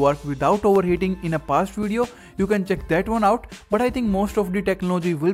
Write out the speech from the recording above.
work without overheating in a past video, you can check that one out, but I think most of the technology will